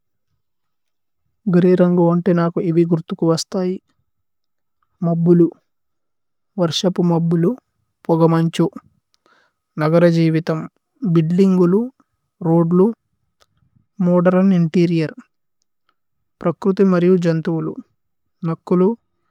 ഗരിരംഗവംടി നാകു ഇവി ഗരതകം വസതായി മബഗളം വരശപമബഗളം പഓഗമംചവം നഗരജിവിതമം ബിദലിംഗളം രഓഡലം മഓഡരം ഇനടിരിയരം പരകരതി മരിയം ജനതവലം നകകലം